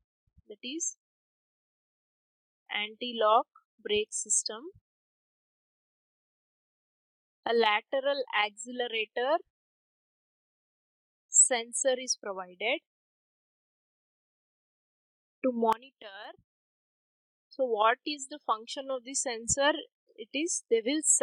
that is anti-lock brake system, a lateral accelerator sensor is provided to monitor. So what is the function of the sensor? It is they will